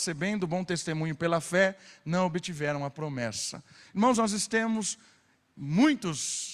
recebendo bom testemunho pela fé, não obtiveram a promessa. Irmãos, nós temos muitos